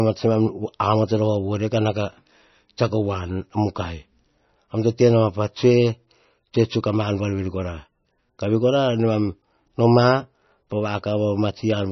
tse mam amoto vore ka nao ka tsiako voani, mukai. E mam to te noma tsoe tsuk a ma ar bbuar veri kora. Ka ve kora nemam noma pa vakav veri ama tsi ar